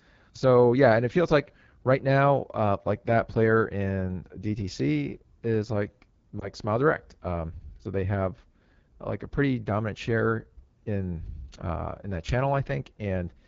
So yeah, and it feels like right now, uh, like that player in DTC is like like Smile Direct. Um, so they have uh, like a pretty dominant share in uh, in that channel, I think, and